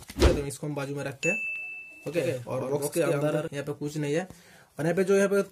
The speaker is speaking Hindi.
तो, इसको हम बाजू में रखते हैं ओके और बॉक्स के अंदर यहाँ पे कुछ नहीं है और यहाँ पे जो यहाँ पे